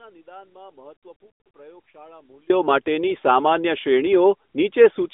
મૂલ્યો માટેની સામાન્ય શ્રેણીઓ નીચે